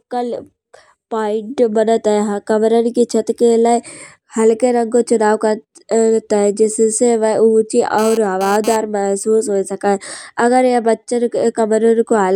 Focal point बनत है। कमरा की छत के लिए हल्के रंग को चुनाओ करो जात है। जिससे वो उँची और हवादार महसूस हो सके। अगर ये बच्चन के कमरा को